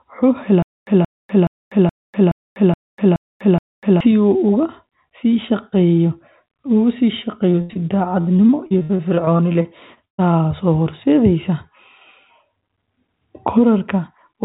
wuxuu helaa si uu uga sii shaqeeyo si daacadnimo iyo firfircooni leh, taasoo horseedaysa kororka